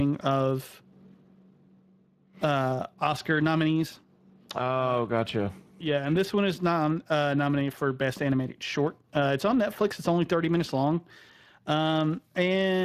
of uh, Oscar nominees. Oh, gotcha. Yeah, and this one is nom- uh, nominated for Best Animated Short. Uh, it's on Netflix. It's only 30 minutes long. Um, and